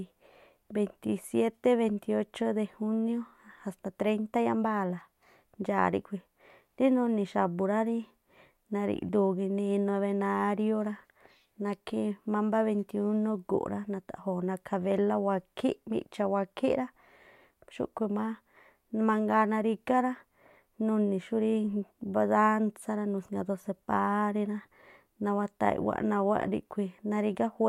beitisiété beitiocho de júniú hasta treinta iyámbaa̱la ndxaa̱ ríꞌkhui̱, rí nuni̱ xa̱bui̱ rá nagi̱ꞌdu̱u̱ ginii novenarió rá, nakhí mámbá beintiunú gu̱nꞌ rá, nata̱ꞌjo̱o̱ nakha bélá wakhí micha̱ wakhí rá. Xúꞌkhu̱ má narígá rá nuni̱ xú rí mbá dánsá rá, nusŋa dose páré rá nawaꞌtháá i̱ꞌꞌwáꞌ nawáꞌ ríꞌkhui̱ narígá